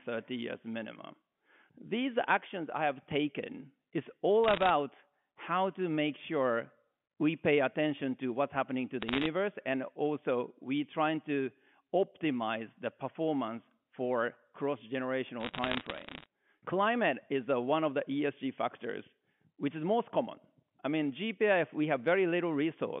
30 years minimum. These actions I have taken is all about how to make sure we pay attention to what's happening to the universe and also we trying to optimize the performance for cross-generational time frame. Climate is uh, one of the ESG factors, which is most common. I mean, GPIF, we have very little resource.